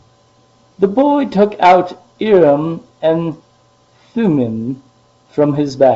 The boy took out Urim and Thummim from his bag.